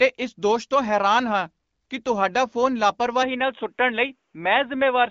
ਇਸ ਦੋਸ਼ ਤੋਂ ਹੈਰਾਨ ਹਾਂ ਕਿ ਤੁਹਾਡਾ ਫੋਨ ਲਾਪਰਵਾਹੀ ਨਾਲ ਸੁੱਟਣ ਲਈ ਮੈਂ ਜ਼ਿੰਮੇਵਾਰ